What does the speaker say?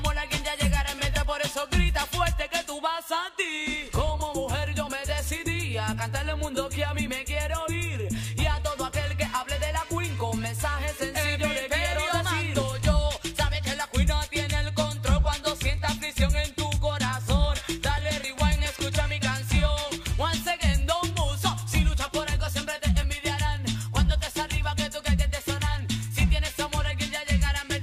amor, alguien ya llegará en mente. Por eso grita fuerte que tú vas a ti. Como mujer, yo me decidí a cantarle al mundo que a mí me quiero ir.